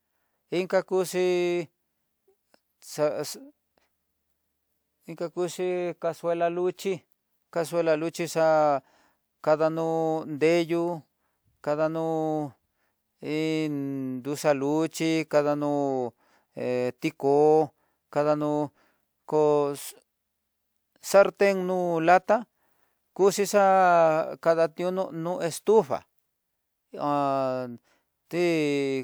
inka kuxhi casuela duxhi casuela nruxhi xa'a kadanru nreyú kadano iin luxa luxhi kadano hé tikó kadanó ko salten nú lata kuxa kadationo, no estufa ha ti